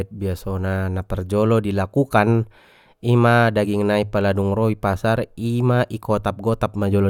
biasona na parjolo di lakukan ima daging nai pala dung ro i pasar ima i gotap gotap majolo